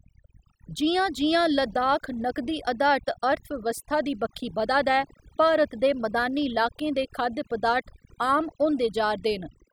जि'यां जि'यां लद्दाख नकदी अधारत अर्थव्यवस्था दी बक्खी बधा दा ऐ, भारत दे मदानी इलाकें दे खाद्य पदार्थ आम होंदे जा'रदे न।